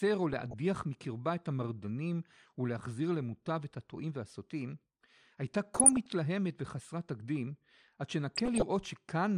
או להדיח מקרבה את המרדנים ולהחזיר למוטב את הטועים והסוטים, הייתה כה מתלהמת וחסרת תקדים, עד שנקל לראות שכאן